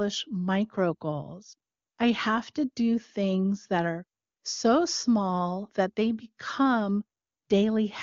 micro goals. I have to do things that are so small that they become daily